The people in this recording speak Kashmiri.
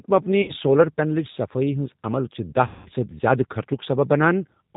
پٮ۪ٹھ مبنی سولر پینلٕچ صفٲیی ہٕنٛز عمل چھ دہَ فیصد زیادٕ خرچُک سَبَب بنان